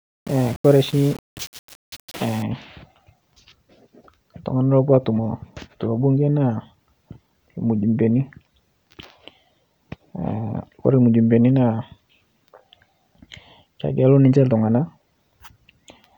Ore oshi ee iltunganak oopuo aatumo torbunke naa irmujumbeni. Ore irmujumbeni naa kegelu ninche iltunganak